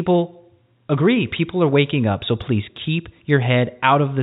People agree. People are waking up. So please keep your head out of the